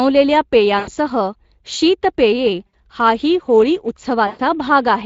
बनवलेल्या पेयांसह शीतपेये हाही होळी उत्सवाचा भाग आहे.